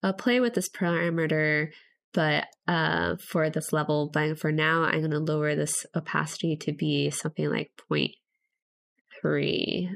I'll play with this parameter, but uh, for this level, but for now, I'm going to lower this opacity to be something like 0.3